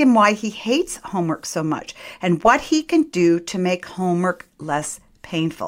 him why he hates homework so much and what he can do to make homework less painful.